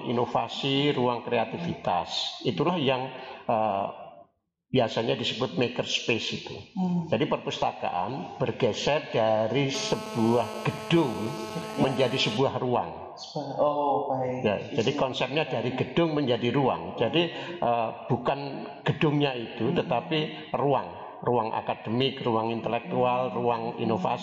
inovasi, ruang kreativitas. Itulah yang biasanya disebut maker space itu. Hmm. Jadi perpustakaan bergeser dari sebuah gedung menjadi sebuah ruang. Oh, baik. Ya, jadi konsepnya dari gedung menjadi ruang. Jadi uh, bukan gedungnya itu, hmm. tetapi ruang, ruang akademik, ruang intelektual, hmm. ruang inovasi